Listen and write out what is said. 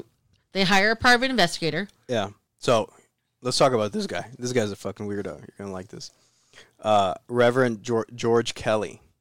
they hire a private investigator. Yeah. So let's talk about this guy. This guy's a fucking weirdo. You're gonna like this. Uh, Reverend George, George Kelly.